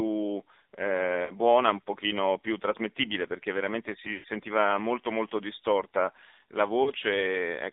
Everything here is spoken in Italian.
più eh, buona, un pochino più trasmettibile perché veramente si sentiva molto molto distorta la voce. Ecco,